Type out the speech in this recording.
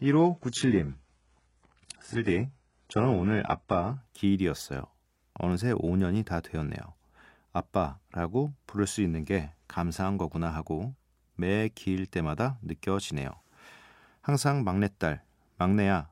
1597님. 쓸디. 저는 오늘 아빠 기일이었어요. 어느새 5년이 다 되었네요. 아빠라고 부를 수 있는 게 감사한 거구나 하고 매 기일 때마다 느껴지네요. 항상 막내딸, 막내야